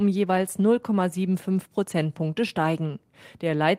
um jeweils 0,75 Prozentpunkte steigen. Der